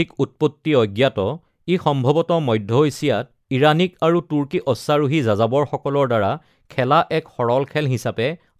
উৎপত্তি অজ্ঞাত, ই সম্ভৱতঃ মধ্য এছিয়াত ইৰাণিক আৰু তুৰ্কী অশ্বাৰোহী যাযাবৰসকলৰ দ্বাৰা খেলা এক সৰল খেল হিচাপে